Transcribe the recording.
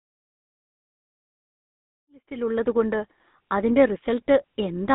ticket booking ഇപ്പോഴും waiting ലിസ്റ്റില്‍ ഉള്ളതുകൊണ്ട് അതിന്‍റെ റിസള്‍ട്ട് എന്താവോ